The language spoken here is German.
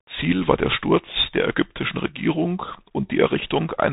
Ziel war der Sturz der ägyptischen Regierung und die Errichtung einer